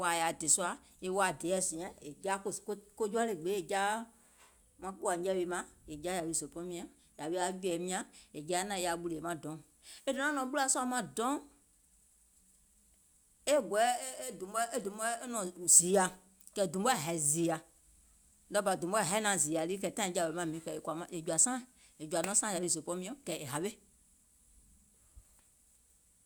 wȧa yaȧ dè sùȧ, e waȧ dèeɛ̀ sùȧ è jaa, ko jɔɔlò gbeeì è jaaa, mȧŋ kpùa nyɛɛ̀ɛ̀ wi mȧŋ è jaa yȧwi zòòbɔɔŋ miɔ̀ŋ yȧwi jɔ̀ɛ̀ɛim nyȧŋ, è jaa naȧŋ yaà ɓùlìè maŋ dɔùŋ, è donȧŋ nɔ̀ŋ ɓùlȧ sùȧ maŋ dɔùŋ e dùùm mɔɛ e nɔ̀ŋ zììyȧ, kɛ̀ dùùm mɔɛ hȧì zììyȧ, taiŋ bȧ sèè dùùm mɔɛ haì naȧŋ zììyȧ kɛ̀ taìŋ jȧwè maŋ miiŋ kɛ̀ è jɔ̀ȧ saaŋ, è jɔ̀ȧ nɔŋ saaŋ yȧwi zòòbɔɔŋ miɔ̀ŋ kɛ̀ è hawe,